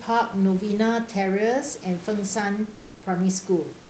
Park Novena Terrace and Fengshan Primary School